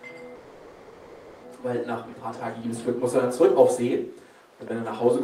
weil nach ein paar Tagen Liebesglück muss er dann zurück auf See. Und wenn er nach Hause